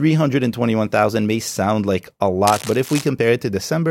321,000 may sound like a lot, but if we compare it to December